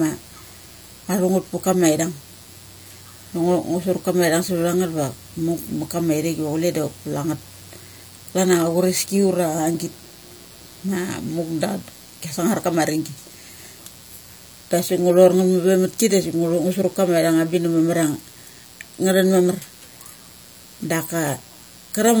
ngua thu nget maka ma ithung. Ma ngo, ngu sruk kama ithung sa va ngeth ma muk ma kama i thaik ma chule da chok kule ngeth klana chureski ura agit. Ma muk da kia sangar kama aring gi. Dasik ngu thor ngeth pe mat ki dasik ngu thu ngu suruk kama ithung ava bik da mamar a thun mamar. Daka karung